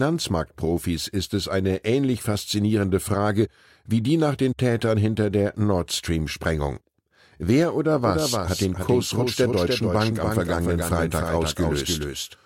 Finanzmarktprofis ist es eine ähnlich faszinierende Frage wie die nach den Tätern hinter der Nord Stream-Sprengung. Wer oder was hat den Kursrutsch der Deutschen Bank am vergangenen Freitag ausgelöst?